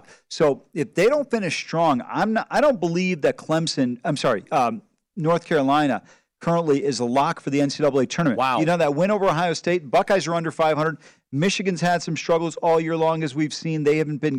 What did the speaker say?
So if they don't finish strong, I'm not, I don't believe that Clemson, I'm sorry, um, North Carolina – currently is a lock for the NCAA tournament. Wow. You know, that win over Ohio State, Buckeyes are under 500. Michigan's had some struggles all year long, as we've seen. They haven't been